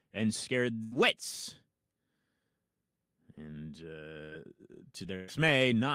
and scared the wits. And uh, to their dismay,